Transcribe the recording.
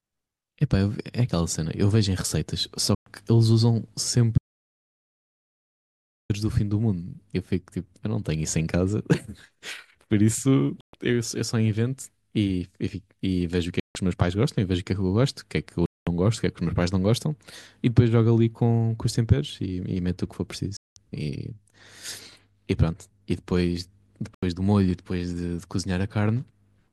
epá, eu- ve- é aquela cena, eu vejo em receitas, só que eles usam sempre temperos do fim do mundo. Eu fico tipo, eu não tenho isso em casa, por isso eu, eu só invento e, e, fico- e vejo o que é que os meus pais gostam, e vejo o que é que eu gosto, o que é que eu não gosto, o que é que os meus pais não gostam, e depois jogo ali com, com os temperos e, e meto o que for preciso. E, e pronto. E depois, depois do molho, depois de de cozinhar a carne.